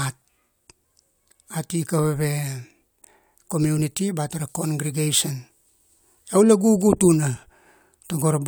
imat, ati kaveve, community ba tara congregation. Iau la gugu tuna tago ra